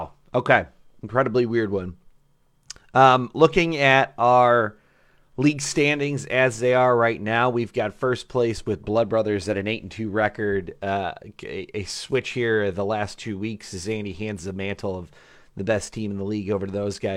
Okay. Incredibly weird one. Um, looking at our league standings as they are right now, we've got first place with Blood Brothers at an eight and two record. Uh, a, a, switch here the last two weeks as Andy hands the mantle of the best team in the league over to those guys.